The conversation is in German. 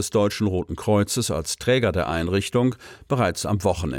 des Deutschen Roten Kreuzes als Träger der Einrichtung bereits am Wochenende